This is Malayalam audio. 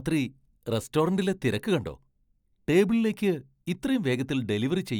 രാത്രി റെസ്റ്റോറന്റിലെ തിരക്ക് കണ്ടോ, ടേബിളിലേക്ക് ഇത്രയും വേഗത്തിൽ ഡെലിവറി